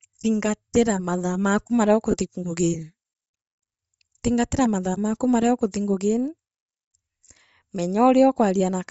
thingatira mathasi maku maria ukuthi ngugine. Thingatira mathaa maku maria ukuthi ngugine, menyoria okwaria na